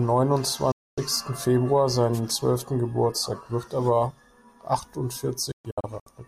neunundzwanzigsten Februar seinen zwölften Geburtstag, wird aber achtundvierzig Jahre alt.